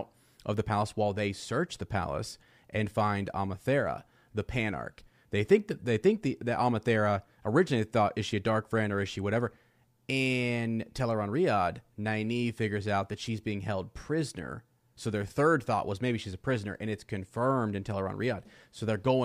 of the palace while they search the palace and find Amathera, the Panarch they think that they think the, that Amathera originally thought is she a dark friend or is she whatever. And Tel'aran'rhiod, Nynaeve figures out that she's being held prisoner. So their third thought was maybe she's a prisoner, and it's confirmed in Tel'aran'rhiod. So they're going